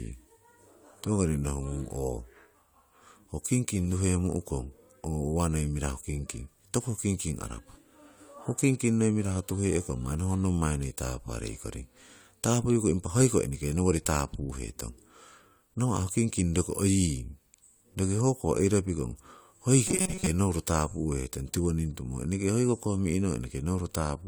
tiwongori nohungung oh kingking tuhemu'kong, ho uwa yii noi mirahu kingking toku kingking harapah, ho kingking mirahu noi tuhe'kong manni ho nommai noi tapu areikoring, tapuiku hoiko eneke nowori tapuhetong. Nawa' ho kingking roki hoying roki ho koh oiro pikon, oikoh eneke nouru tapuheton. Tiwonin tumon. Eneke oiko mehnon eneke nouro tapuheton.